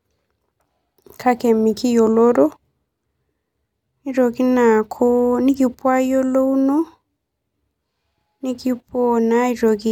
kake mikiyioloro, nitoki naa aaku nikipuo ayiolouno nkipuo